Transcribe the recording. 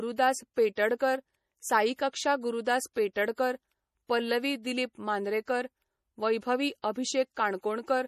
Gurudas Petadkar, Saikaksha Gurudas Petadkar, Pallavi Dilip Mandrekar, Vaibhavi Abhishek Kankonkar,